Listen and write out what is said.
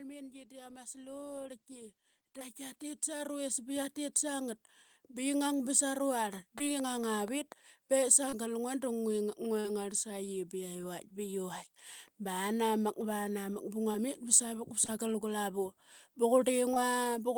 qalmingi di ama slurlik da kia tit sa ruvis ba qia tit sa ngat ba qi ngang ba saruarl. Da qi ngang avit be sagal ngua da nguengarl sa qi ba qe qivaitk ba qivaitk ba anamak, ba anamak, ba ngua mit ba savuk ba sagal gu lavu. Ba qurli ngua, ba